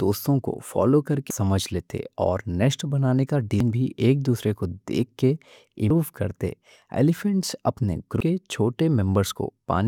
دوستوں کو فالو کر کے سمجھ لیتے۔ اور نیسٹ بنانے کا ڈیزائن بھی ایک دوسرے کو دیکھ کے امپروف کرتے۔ الیفنٹس اپنے گروپ کے چھوٹے ممبرز کو پانی